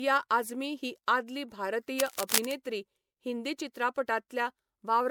आझमी ही आदली भारतीय अभिनेत्री हिंदी चित्रपटांतल्या वावराक